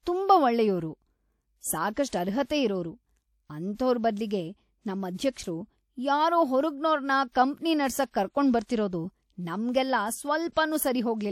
ತುಂಬಾ ಒಳ್ಳೆಯೋರು, ಸಾಕಷ್ಟ್‌ ಅರ್ಹತೆ ಇರೋರು. ಅಂಥೋರ್ ಬದ್ಲಿಗೆ ನಮ್‌ ಅಧ್ಯಕ್ಷ್ರು ಯಾರೋ ಹೊರಗ್ನೋರ್ನ ಕಂಪ್ನಿ ನಡ್ಸಕ್‌ ಕರ್ಕೊಂಡ್ಬರ್ತಿರೋದು ನಮ್ಗೆಲ್ಲ ಸ್ವಲ್ಪನೂ ಸರಿಹೋಗ್ಲಿಲ್ಲ.